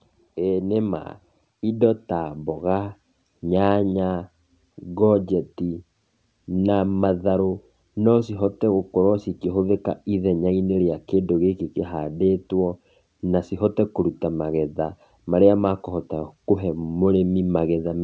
Ĩĩ nĩma, indo ta mboga, nyanya, gonjeti na matharũ, nocihote gũkorũo cikĩhũthĩka ithenya-inĩ rĩa kĩndũ gĩkĩ kĩhandĩtũo, na cihote kũruta magetha, marĩa mekũhota kũhe mũrĩmi magetha